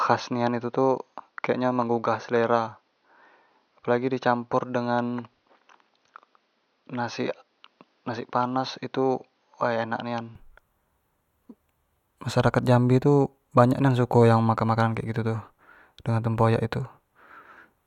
khas nian itu tu kayak nyo menggugah selera, apolagi di campur dengan nasi nasi panas itu woi enak nian, masyarakat jambi tu banyak nian suko yang makan-makan yang kek gitu tu dengan tempoyak itu,